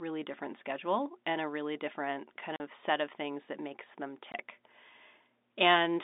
really different schedule and a really different kind of set of things that makes them tick. And